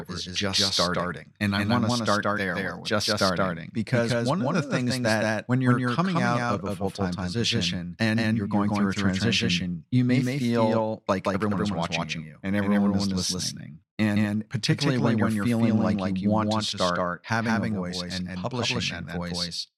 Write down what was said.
over is just starting. And I want to start there with just starting because one of the things that when you're coming out of a full time position and you're going through a transition, you may feel like everyone is watching you and everyone is listening. And particularly when you're feeling like you want to start having a voice and publishing that voice,